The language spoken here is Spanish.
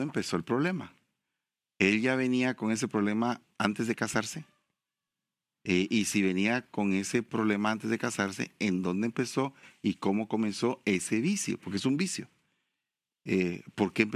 empezó el problema? él ya venía con ese problema antes de casarse. Eh, y si venía con ese problema antes de casarse, ¿en dónde empezó y cómo comenzó ese vicio? Porque es un vicio. Eh, ¿Por qué